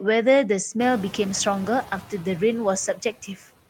whether the smell became stronger after the rain was subjective